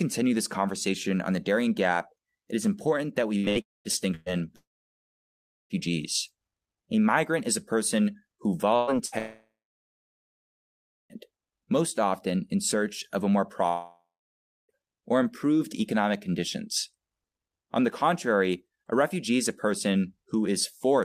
continue this conversation on the Darien Gap, it is important that we make distinction refugees. A migrant is a person who voluntarily most often in search of a more prosperous or improved economic conditions. On the contrary, a refugee is a person who is forced